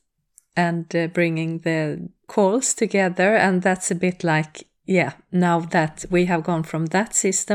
and uh, bringing the calls together. And that's a bit like, yeah, now that we have gone from that system